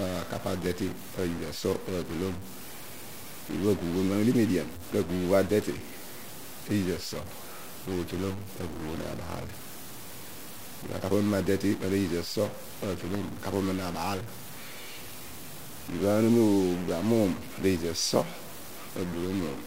akapa adirty. lo use eso ootolom. ibha ana ule median ka gwugh obho adirty. to use eso ootolom ibha aki akapa onuma adirty pana ta use eso aitolom pa akapa onuma naa- baal. ibha ana uru mobura amuum ana ta use eso aburuom muum